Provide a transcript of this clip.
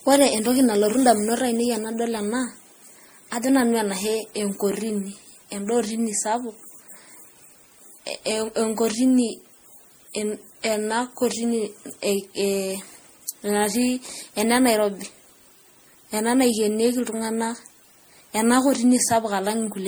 ore entoki nalotu idamunot aainei, enadol ena, ajo nanu enae enkorini, eda orini sapuk, enkotini ena kotini natii ena e nairobi ena naikenekie iltunganka ena esapuk naikenieki